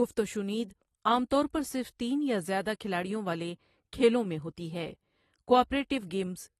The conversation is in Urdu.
گفت و شنید عام طور پر صرف تین یا زیادہ کھلاڑیوں والے کھیلوں میں ہوتی ہے، کوآپریٹو گیمز